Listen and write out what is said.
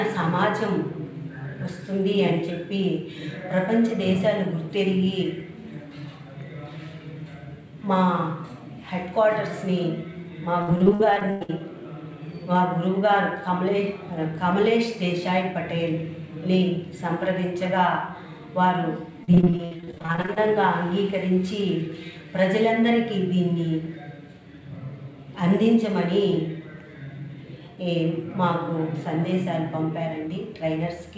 సమాజం వస్తుంది అని చెప్పి ప్రపంచ దేశాలు గుర్తెరిగి మా హెడ్ క్వార్టర్స్ని మా గురువు గారిని మా గురువుగారు కమలే కమలేష్ దేశాయ్ పటేల్ని సంప్రదించగా వారు దీన్ని ఆనందంగా అంగీకరించి ప్రజలందరికీ దీన్ని అందించమని మాకు సందేశాలు పంపారండి ట్రైనర్స్కి